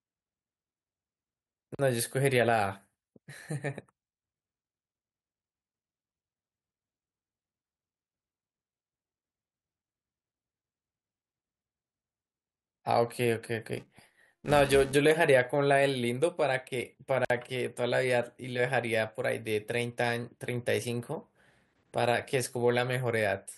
no, yo escogería la A. Ah, ok, ok, ok. No, yo, yo lo dejaría con la del lindo para que, para que toda la vida y lo dejaría por ahí de 30 años, 35 para que es como la mejor edad.